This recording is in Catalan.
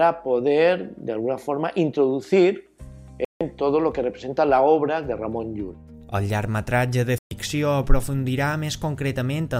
para poder de alguna forma introducir en tot lo que representa la obra de Ramon Llull. El llargmetratge de ficció aprofundirà més concretament